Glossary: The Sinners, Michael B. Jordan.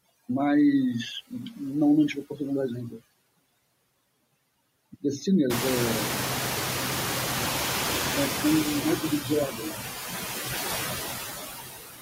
mas não, não tive oportunidade ainda. The Sinners é, é com Michael B. Jordan.